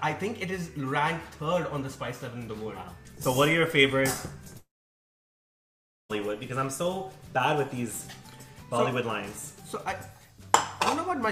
I think it is ranked third on the spice level in the world. Wow. So, what are your favorite? Bollywood because I'm so bad with these Bollywood so, lines. So I, I don't know about my